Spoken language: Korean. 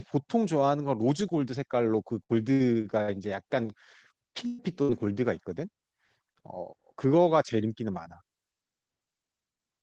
보통 좋아하는 건 로즈 골드 색깔로 그 골드가 이제 약간 핑크빛 또는 골드가 있거든. 어, 그거가 제일 인기는 많아.